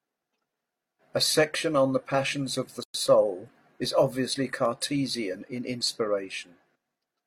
A section on the passions of the soul is obviously Cartesian in inspiration.